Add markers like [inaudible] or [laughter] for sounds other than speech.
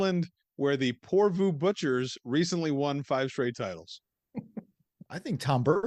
where the Porvoo Butchers recently won five straight titles? [laughs] I think Tom Burke